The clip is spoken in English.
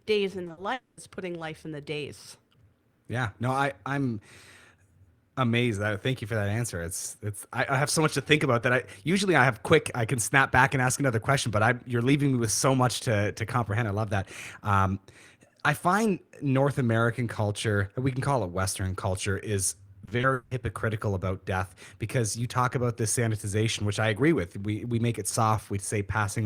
days in the life, it's putting life in the days. Yeah. No, I, I'm amazed. Thank you for that answer. It's it's I, I, have so much to think about that I usually I have quick I can snap back and ask another question, but I you're leaving me with so much to to comprehend. I love that. Um, I find North American culture, we can call it Western culture, is very hypocritical about death because you talk about this sanitization, which I agree with. We, we make it soft. We say passing